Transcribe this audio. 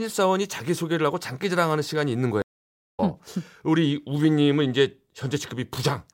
사원이 자기 소개를 하고 장기 자랑하는 시간이 있는 거예요. 우리 우빈 님은 이제 현재 직급이 부장.